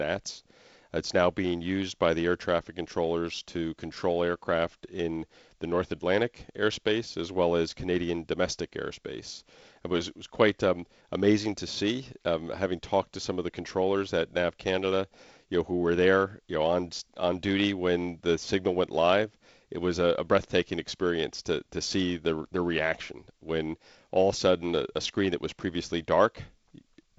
NATS. It's now being used by the air traffic controllers to control aircraft in the North Atlantic airspace as well as Canadian domestic airspace. It was, it was quite um, amazing to see, um, having talked to some of the controllers at Nav Canada, you know, who were there, you know, on on duty when the signal went live it was a, a breathtaking experience to, to see the, the reaction when all of a sudden a, a screen that was previously dark